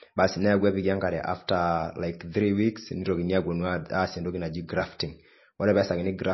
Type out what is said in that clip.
basi ore cs[after]cs cs[like]cs cs[three weeks]cs nitokini aaponu aas entoki naji cs[grafting]cs ore peesakini